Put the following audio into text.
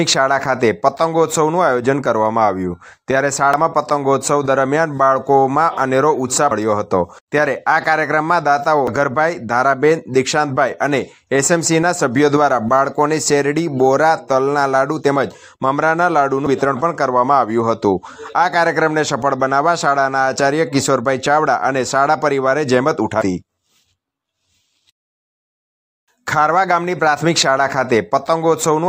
શાળા ખાતે પતંગોત્સવનું આયોજન કરવામાં આવ્યું ત્યારે શાળામાં પતંગોત્સવ દરમિયાન બાળકોમાં અનેરો ઉત્સાહ મળ્યો હતો ત્યારે આ કાર્યક્રમમાં દાતાઓ લઘરભાઈ ધારાબેન દીક્ષાંતભાઈ અને એસએમસીના સભ્યો દ્વારા બાળકોને શેરડી બોરા તલના લાડુ તેમજ મમરાના લાડુનું વિતરણ પણ કરવામાં આવ્યું હતું આ કાર્યક્રમને સફળ બનાવવા શાળાના આચાર્ય કિશોરભાઈ ચાવડા અને શાળા પરિવારે જહેમત ઉઠાવી હતી ખારવા ગામની પ્રાથમિક શાળા ખાતે પતંગોત્સવનું